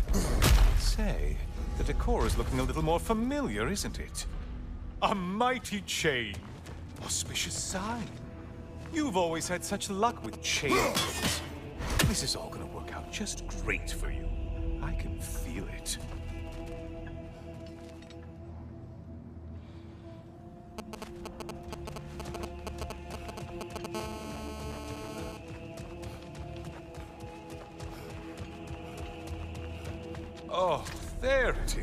Say, the decor is looking a little more familiar, isn't it? A mighty chain. Auspicious sign. You've always had such luck with chains. this is all gonna work out just great for you. I can feel it.